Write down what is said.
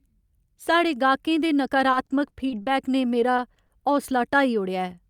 साढ़े गाह्कें दे नकारात्मक फीडबैक ने मेरा हौसला ढाई ओड़ेआ ऐ।